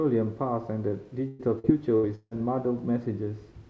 past and the digital future will send muddled messages